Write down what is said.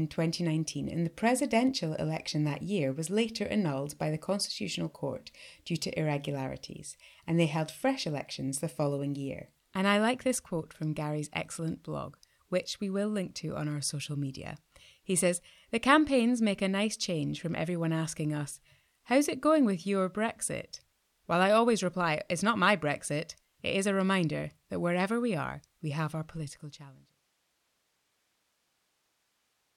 2019, and the presidential election that year was later annulled by the Constitutional Court due to irregularities, and they held fresh elections the following year. And I like this quote from Gary's excellent blog, which we will link to on our social media. He says, The campaigns make a nice change from everyone asking us, How's it going with your Brexit? While I always reply, It's not my Brexit, it is a reminder that wherever we are, we have our political challenges being here in 2019 was was